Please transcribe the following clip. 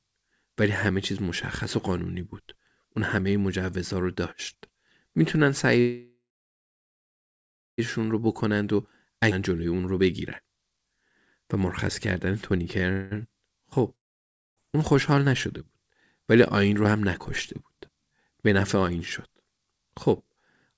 ولی همه چیز مشخص و قانونی بود اون همه مجوزها رو داشت میتونن سعیشون رو بکنند و اگه جلوی اون رو بگیرن و مرخص کردن تونی کرن خب اون خوشحال نشده بود ولی آین رو هم نکشته بود به نفع آین شد خب